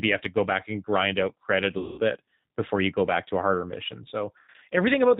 you have to go back and grind out credit a bit before you go back to a harder mission. So everything about the